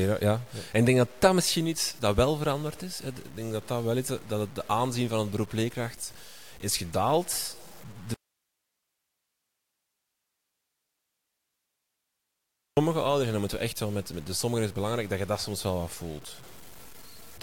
de ja. En ik denk dat dat misschien iets dat wel veranderd is. Ik denk dat dat wel iets, dat het de aanzien van het beroep leerkracht is gedaald de sommige ouders, en dan moeten we echt wel met, met de sommigen is belangrijk, dat je dat soms wel wat voelt.